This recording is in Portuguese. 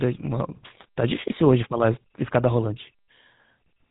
uma... Tá difícil hoje falar es- escada rolante.